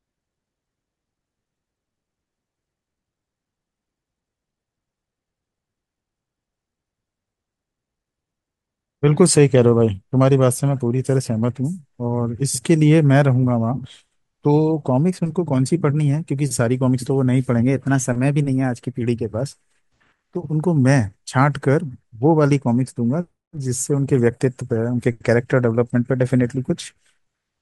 बिल्कुल सही कह रहे हो भाई तुम्हारी बात से मैं पूरी तरह सहमत हूँ और इसके लिए मैं रहूंगा वहाँ तो कॉमिक्स उनको कौन सी पढ़नी है क्योंकि सारी कॉमिक्स तो वो नहीं पढ़ेंगे इतना समय भी नहीं है आज की पीढ़ी के पास तो उनको मैं छांट कर वो वाली कॉमिक्स दूंगा जिससे उनके व्यक्तित्व पर उनके कैरेक्टर डेवलपमेंट पर डेफिनेटली कुछ